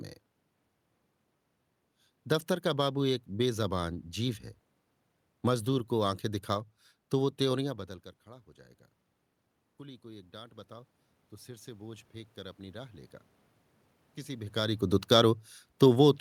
में दफ्तर का बाबू एक बेजबान जीव है मजदूर को आंखें दिखाओ तो वो त्योरियां बदलकर खड़ा हो जाएगा कुली को एक डांट बताओ तो सिर से बोझ फेंक कर अपनी राह लेगा किसी भिकारी को दुत्कारो तो वो